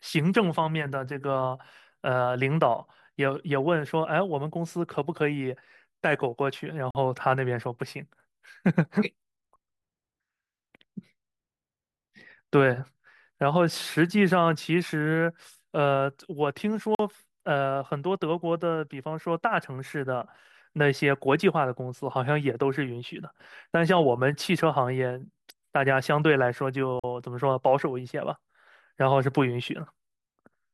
行政方面的这个，呃，领导也也问说，哎，我们公司可不可以带狗过去？然后他那边说不行。对，然后实际上其实，呃，我听说，呃，很多德国的，比方说大城市的那些国际化的公司，好像也都是允许的。但像我们汽车行业，大家相对来说就怎么说呢保守一些吧，然后是不允许的。